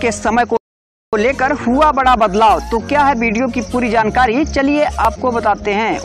के समय को लेकर हुआ बड़ा बदलाव तो क्या है वीडियो की पूरी जानकारी चलिए आपको बताते हैं